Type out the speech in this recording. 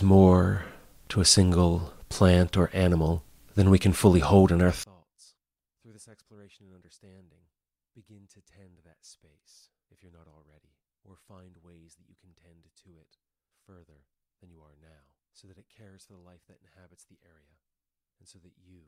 more to a single plant or animal than we can fully hold in our thoughts. Through this exploration and understanding, begin to tend that space if you're not already, or find ways that you can tend to it further than you are now, so that it cares for the life that inhabits the area, and so that you